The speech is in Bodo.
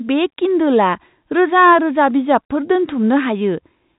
बे किन्डोलआ रोजा रोजा बिजाबफोर दोनथुमनो हायो।